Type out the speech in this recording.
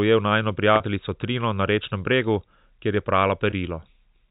ujel najino prijateljico Trino na rečnem bregu, kjer je prala perilo.